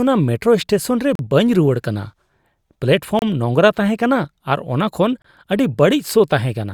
ᱚᱱᱟ metro station ᱨᱮ ᱵᱟᱹᱧ ᱨᱩᱣᱟᱹᱲ ᱠᱟᱱᱟ ᱾ ᱯᱞᱟᱴᱯᱷᱚᱨᱢ ᱱᱚᱝᱨᱟ ᱛᱟᱦᱮᱸ ᱠᱟᱱᱟ ᱟᱨ ᱚᱱᱟ ᱠᱷᱚᱱ ᱟᱹᱰᱤ ᱵᱟᱹᱲᱤᱡ ᱥᱚ ᱛᱟᱦᱮᱸ ᱠᱟᱱᱟ